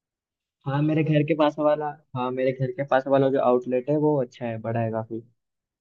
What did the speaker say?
हाँ मेरे घर के पास वाला हाँ मेरे घर के पास वाला जो आउटलेट है वो अच्छा है बड़ा है काफी